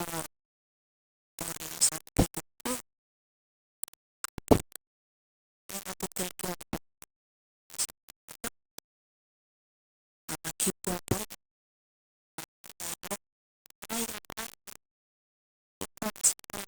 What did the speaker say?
ngores orpeik ruk tiak ngama kap o yok he ngat kut el kim mor kmem o yok. Koma svil kmem o yok ko ngama khipum po yim yim nam ngai gia lok va nam ngai gia mgai he, he ko ma svil kmem